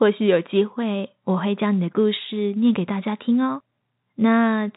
或许有机会我会将你的故事念给大家听哦。那